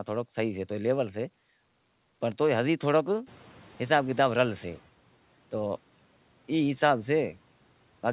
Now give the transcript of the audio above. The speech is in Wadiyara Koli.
تھوڑو صحیح تھیتو لیول سے باقی